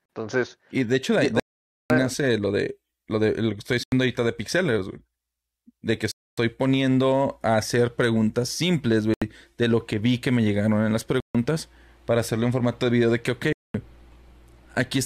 Entonces. Y de hecho, de, ahí, nace lo de, lo de lo que estoy diciendo ahorita de pixeles, güey. De que estoy poniendo a hacer preguntas simples, güey, de lo que vi que me llegaron en las preguntas, para hacerle un formato de video de que, ok, güey, aquí